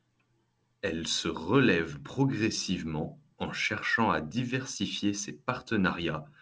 Elle se relève progressivement en cherchant à diversifier ses partenariats